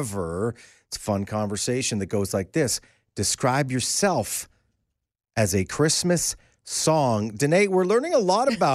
it's a fun conversation that goes like this Describe yourself as a Christmas song. Danae, we're learning a lot about